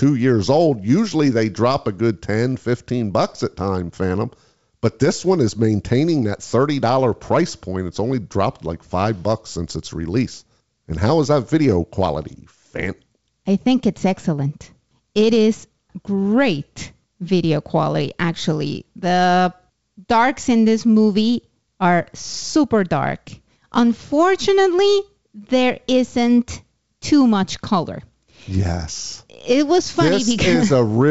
two years old. Usually they drop a good 10, 15 bucks at time, Phantom. But this one is maintaining that $30 price point. It's only dropped like five bucks since its release. And how is that video quality, Fant? I think it's excellent. It is great video quality, actually. The darks in this movie are super dark. Unfortunately, there isn't too much color. Yes. It was funny this because this is a